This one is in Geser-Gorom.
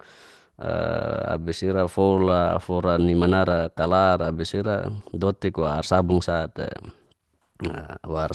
e abis ira fora fora ni manara kalar abis ira dotik wa ar sabung sa te. a wa ar